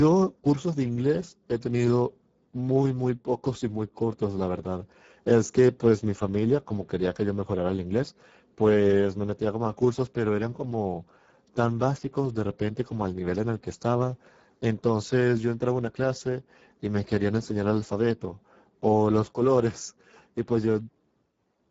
Yo cursos de inglés he tenido muy, muy pocos y muy cortos, la verdad. Es que pues mi familia, como quería que yo mejorara el inglés, pues me metía como a cursos, pero eran como tan básicos de repente como al nivel en el que estaba. Entonces yo entraba a una clase y me querían enseñar el alfabeto o los colores. Y pues yo